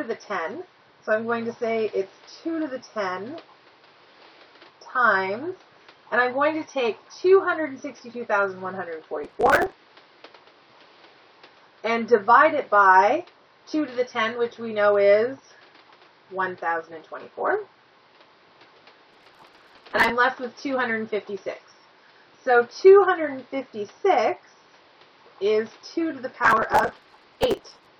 the 10. So I'm going to say it's 2 to the 10 times, and I'm going to take 262,144 and divide it by 2 to the 10, which we know is 1,024. And I'm left with 256. So 256 is 2 to the power of 8.